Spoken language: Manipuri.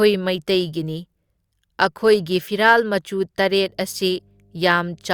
ꯃꯩꯇꯩꯒꯤꯅꯤ, ꯑꯈꯣꯏꯒꯤ ꯐꯤꯔꯥꯜ ꯃꯆꯨ ꯇꯔꯦꯠ ꯑꯁꯤ ꯌꯥꯝ